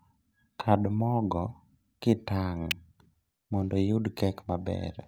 Kand mogo kitang' mondo iyud kek maber